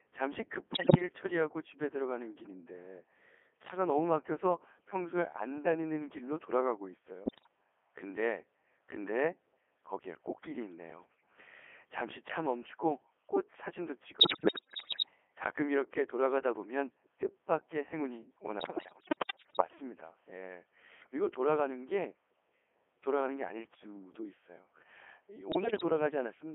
잠시 급한 일 처리하고 집에 들어가는 길인데 차가 너무 막혀서 평소에 안 다니는 길로 돌아가고 있어요. 근데, 근데 거기에 꽃길이 있네요. 잠시 차 멈추고 꽃 사진도 찍었어요. 가끔 이렇게 돌아가다 보면 뜻밖의 행운이 오나 봐요. 맞습니다. 예. 그리고 돌아가는 게 돌아가는 게 아닐 수도 있어요. 오늘 돌아가지 않았으면